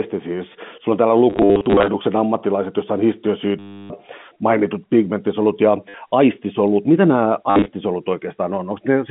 siis, sulla on täällä luku tulehduksen ammattilaiset, jossa on histiosyytit mainitut pigmenttisolut ja aistisolut. Mitä nämä aistisolut oikeastaan on? Onko ne